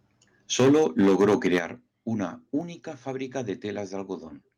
Solo logró crear una única fábrica de telas de algodón.